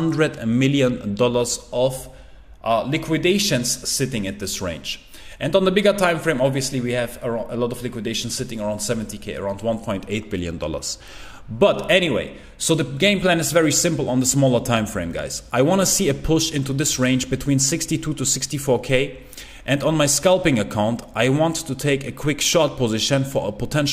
million dollars of uh, liquidations sitting at this range and on the bigger time frame obviously we have a lot of liquidations sitting around 70k around 1.8 billion dollars but anyway, so the game plan is very simple on the smaller time frame, guys. I want to see a push into this range between 62 to 64k. And on my scalping account, I want to take a quick short position for a potential